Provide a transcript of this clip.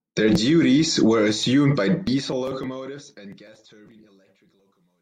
Their duties were assumed by diesel locomotives and gas turbine-electric locomotives.